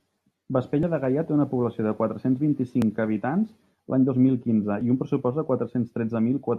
Vespella de Gaià té una població de quatre-cents vint-i-cinc habitants l'any dos mil quinze i un pressupost de quatre-cents tretze mil